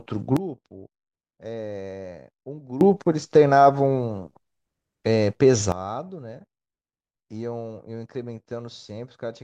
outro grupo. É... Um grupo eles treinavam é, pesado, né? Iam, iam incrementando sempre, os caras tinham